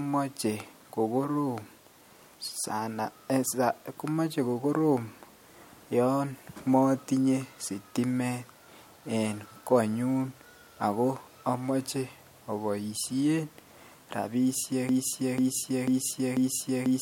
komoche kokorom yoon motinye sitimet en konyun ak ko amoche aboishen rabishek